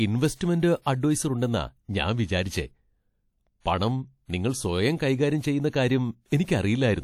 investment adviser ഉണ്ടെന്നാ ഞാൻ വിചാരിച്ചെ, പണം നിങ്ങൾ സ്വയം കൈകാര്യം ചെയ്യുന്ന കാര്യം എനിക്കറിയില്ലായിരുന്നു